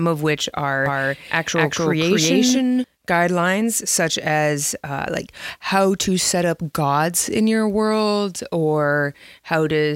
of which are actual creation guidelines, such as uh, like how to set up gods in your world, or how to